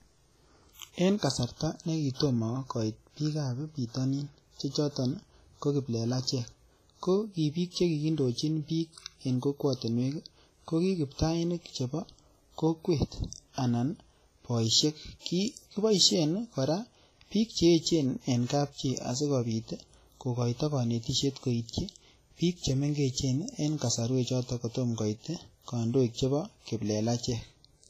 En kasarta nekit tomo koit bikan bitonin, bichoton ii ko kiplelachek, ko ki biik che kiindochin biik en kokwotinwek ko kiptainik chebo kokwet amun boishek. Kigiboishen kora biik che eechen en kapchii asikobit kogoito konetishet koityi biik che mengechen en kasarwek choto kotomo koit kandoik chebo kiplelachek.